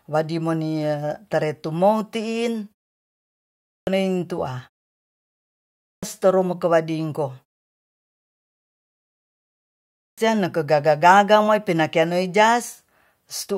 wadimoniye tere tumou ti'in to sangkoneing tu'a toromoko wadingko hasitikian neke gaga-gaga moipinakiannoi jas stuaki